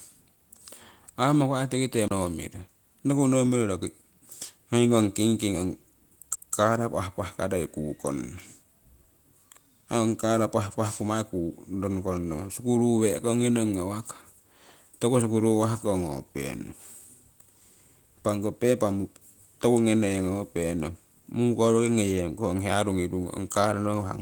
ahmaku ai tikite mirong, toku noo miro roki hoiki ngong kingkingi ong kara pahpahkarei kukongnong. Aii ong kara pahpahkummo nokongnong sukuruwe' kongi nong ngawamong toku sukuruwahkiko ngopehhnong impah ongko pepa toku ngone ngopenong muukourukii ngoyengkong ho ong hiya rungirungong ong kara nowo ngawah